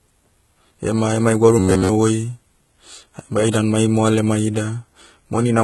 Ema emai gwarume eme oi, beh aidan mai moalemai ida, moni